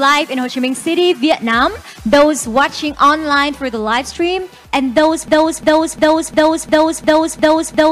live in Ho Chi Minh City, Vietnam, those watching online through the live stream, and those